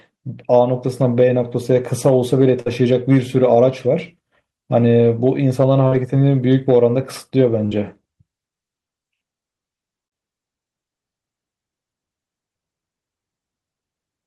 A noktasından B noktasına kısa olsa bile taşıyacak bir sürü araç var. Hani bu insanların hareketini büyük bir oranda kısıtlıyor bence.